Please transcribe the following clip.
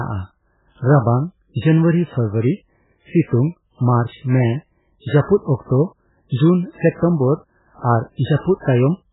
ᱢᱮᱱᱟᱜᱼᱟ ᱺ ᱨᱟᱵᱟᱝ (ᱡᱟᱹᱱᱩᱣᱟᱨᱤᱼᱯᱷᱮᱵᱨᱩᱣᱟᱨᱤ) ᱥᱤᱛᱩᱝ (ᱢᱟᱨᱪᱼᱢᱮ), ᱡᱟᱹᱯᱩᱫ ᱚᱠᱛᱚ (ᱡᱩᱱᱼᱥᱮᱯᱴᱮᱢᱵᱚᱨ) ᱟᱨ ᱡᱟᱹᱯᱩᱫ ᱛᱟᱭᱚᱢ